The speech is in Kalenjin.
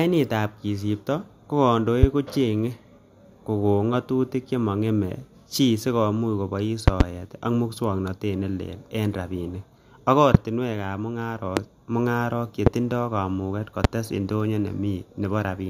lainitab kesipto, ko kondoik kochenge kokon ngatutik che mo ngeme chi sikimuch kobois soet ak musoknotet ne leel en rabinik, ak ortinwek ab mungarok chetindo kamuget kotes indonyo nemo rabinik